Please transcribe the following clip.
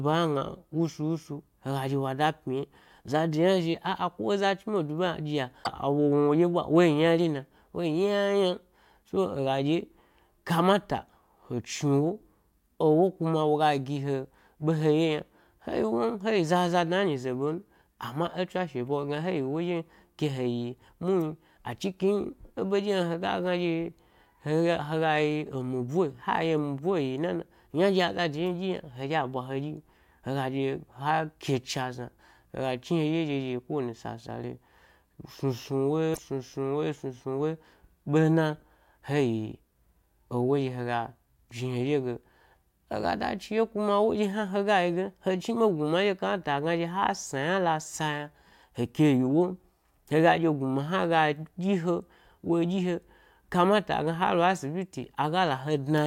ba hna gna wusu wusu haga ɗye wa da pmyiye zada hna zhi â â ko eza chni ɓe wo du ɓa yna ɗya-za hawo ɗye wo wna woɗye ɓwa wogi ynari na, woyi yna yna n, so haga ɗye, kamata, he dna ewo ewo kuna woga gi he ɓe ɗye he ye yna, heyi won heyi zaza dna ẻ nyize ɓem, amna ẻ tswashe ba he yi wo ɗyen, ke heyi muhni ackin eɓe ɗye haga gna, ɗye hega hega yi emi boe, hayi emi bo yi yin a na, yna aza de hi ɗyi yna heɗye ha bwa he ɗyi ni, hega ɗye ha ko cha zna hega chni hedye ye ɗye ɗye ko wani sasal snusnu we snusnu we snusnu we, ɓe mana, heyi ewo ɗye hega jni he ɗye ge hegada chiye kuma ewo ɗye hna hega yi gen he chni ɓe gnuna ɗye kanata agna ɗye ha snayna la sa yna, he ke yi won, hega dye gnu hna ga ɗyi he wo ɗyi he, kanata agna ɗye ha lo asibiti aga la he dna